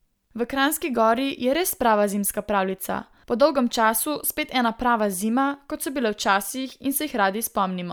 V Kranjski Gori je res prava zimska pravljica, po dolgem času spet ena prava zima, kot so bile včasih in se jih radi spomnimo.